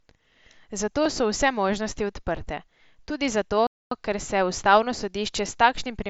Zato so vse možnosti odprte, tudi zato, ker se ustavno sodišče s takšnim